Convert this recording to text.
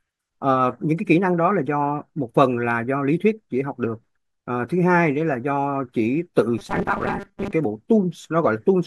Ờ, những cái kỹ năng đó là do một phần là do lý thuyết chỉ học được Ờ, thứ hai đấy là do chỉ tự sáng tạo ra những cái bộ tools nó gọi là tools